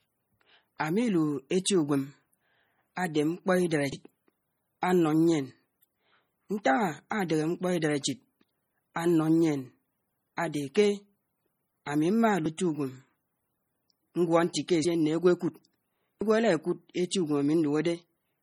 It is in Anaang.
Ámi ilù étõ ùwém ádè mkpò idáráèchia ánnó nyièn ágwò. ibihè ják nè ámi nsió ukpoñ ámi nke man utó ágwò sé ámi